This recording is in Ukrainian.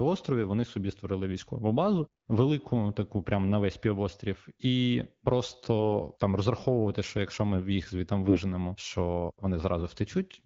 півострові. Вони собі створили військову базу, велику таку, прям на весь півострів, і просто там розраховувати, що якщо ми їх звітом виженемо, що вони зразу втечуть.